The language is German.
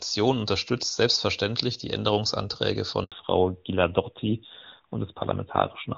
Fraktion unterstützt selbstverständlich die Änderungsanträge von Frau Ghilardotti und des parlamentarischen